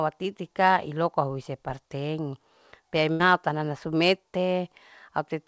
au atitika iloko ause parteng. pe ima au tana nasumete au tetu